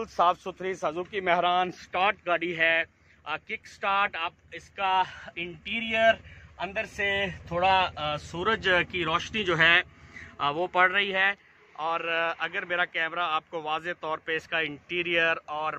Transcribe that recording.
साफ़ सुथरी Suzuki Mehran start गाड़ी है आ, किक स्टार्ट आप इसका इंटीरियर अंदर से थोड़ा आ, सूरज की रोशनी जो है आ, वो पड़ रही है और अगर मेरा कैमरा आपको वाज तौर पे इसका इंटीरियर और